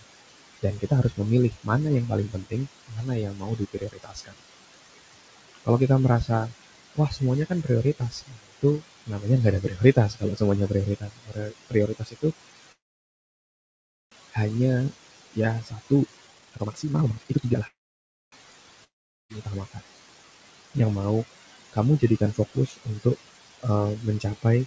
Dan kita harus memilih mana yang paling penting, mana yang mau diprioritaskan. Kalau kita merasa, wah semuanya kan prioritas, nah itu namanya nggak ada prioritas. Kalau semuanya prioritas, prioritas itu hanya ya satu atau maksimal banget, itu tiga lah diutamakan. Yang mau kamu jadikan fokus untuk uh, mencapai